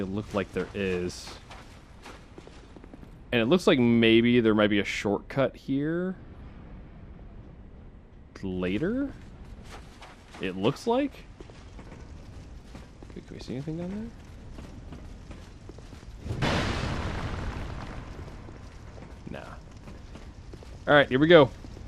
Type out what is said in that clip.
look like there is. And it looks like maybe there might be a shortcut here. Later? It looks like? Can we see anything down there? All right, here we go.